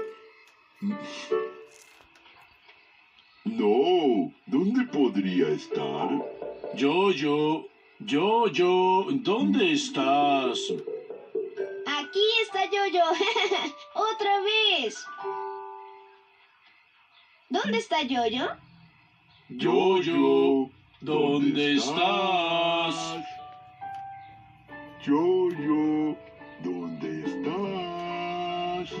No, ¿dónde podría estar? Yoyo, Yoyo, ¿dónde estás? Aquí está Yoyo. Otra vez. ¿Dónde está Yoyo? Yoyo, ¿dónde estás? Yoyo, ¿dónde estás?